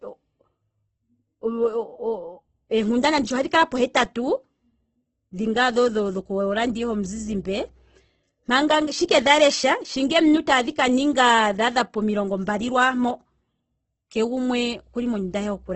eenkundana nditsha ohadhi kala pohetatu, dhi ngaa dho radio homu zizimbe, mpaka, shiike dha lesha, sho ngaa eminute tadhi kaninga omilongo mbali lwaa mpo, keshe gumwe okuli mondunda he hoku